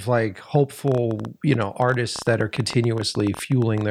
like hopeful you know artists that are continuously fueling their